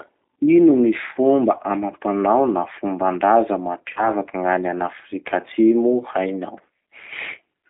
Ino gny fomba amam-panao na fomban-draza mampiavaky gn'any an'Afrika Atsimo hainao?